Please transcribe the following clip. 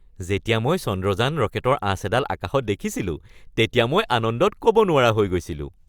যেতিয়া মই চন্দ্ৰযান ৰকেটৰ আঁচ এডাল আকাশত দেখিছিলোঁ তেতিয়া মই আনন্দত ক'ব নোৱাৰা হৈ গৈছিলোঁ।